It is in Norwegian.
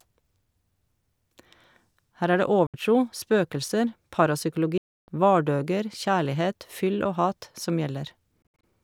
Her er det overtro, spøkelser, parapsykologi, vardøger, kjærlighet, fyll og hat som gjelder.